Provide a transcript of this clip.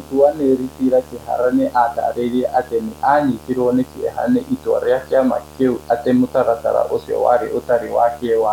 Mũtuanĩri cira Kihara nĩ aatarĩirie atĩ nĩ aanyitirũo nĩ kĩeha nĩ itua rĩa kĩama kĩu atĩ mũtaratara ũcio warĩ ũtarĩ wa kĩwatho,